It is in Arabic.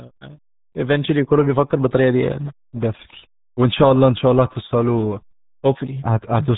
ايفنشلي كله بيفكر بالطريقه دي يعني دفل وان شاء الله ان شاء الله هتوصلوا هوبفلي هتوصلوا